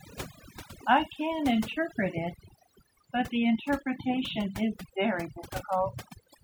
I can interpret it, but the interpretation is very difficult.